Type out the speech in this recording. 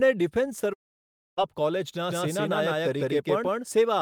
defence staff કોલેજના સેનાનાયક તરીકે પણ સેવા